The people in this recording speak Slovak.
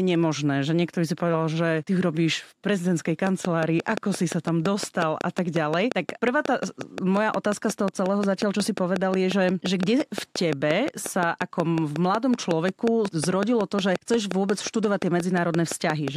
je nemožné. Že niekto by si povedal, že ty robíš v prezidentskej kancelárii, ako si sa tam dostal a tak ďalej. Tak prvá tá moja otázka z toho celého zatiaľ, čo si povedal, je, že, že kde v tebe sa ako v mladom človeku zrodilo to, že chceš vôbec študovať tie medzinárodné vzťahy. Že